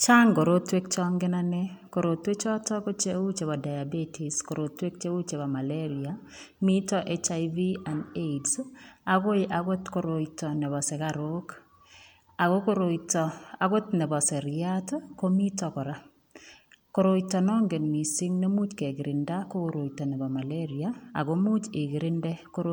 Chang' korotwek changen ane. Korotwechotok ko cheu chebo malaria, mito HIV and AIDS, akoi akot koroito nebo sikaruk. Ako koroito akot nebo seriat komito kora. koroito. Koroita nongen mising nemuch kekirinda ko koroito nebo malaria, ako much ikirinde